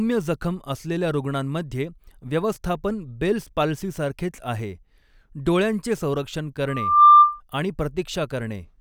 सौम्य जखम असलेल्या रुग्णांमध्ये, व्यवस्थापन बेल्स पाल्सीसारखेच आहे, डोळ्यांचे संरक्षण करणे आणि प्रतीक्षा करणे.